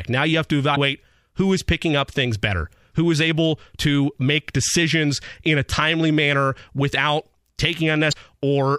Now you have to evaluate who is picking up things better, who is able to make decisions in a timely manner without taking unnecessary or